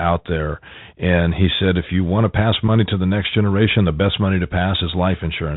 out there. And he said, if you want to pass money to the next generation, the best money to pass is life insurance.